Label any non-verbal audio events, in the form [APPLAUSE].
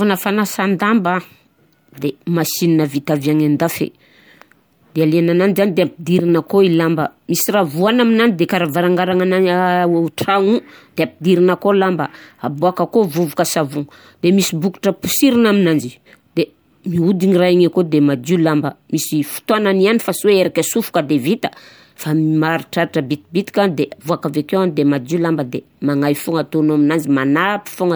fanasan-damba an de masinia vita avy agny an-dafy, deliegnananjy zany de ampidirana akao i lamba, misy raha voana aminany de karaha varangaragnanan- [HESITATION] ô tragno o, de ampidirana akao lamba, aboaka akao vovoka savogno de misy bokotra posirina aminanjy de miodigna raha igny akao de madio lamba, misy fotoanany ihany fa sy hoe erika asofoka de vita fa [HESITATION] maharitraritra bitibitika de voaka avekeo an de madio lamba de manahy foana ataonao aminanzy de manapy fô